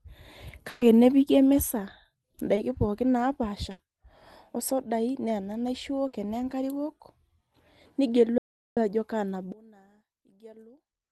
kake nepiki emisa indaiki pooki napasha, osodai ene kenaisho iwok kesoda, kenenkare iwok nigelu ajo kaa nabo naa ingelu